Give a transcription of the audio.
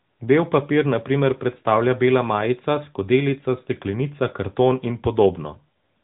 Bel papir na primer predstavlja bela majica, skodelica, steklenica, karton in podobno.